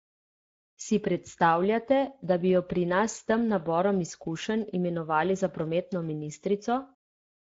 Si predstavljate, da bi jo pri nas s tem naborom izkušenj imenovali za prometno ministrico?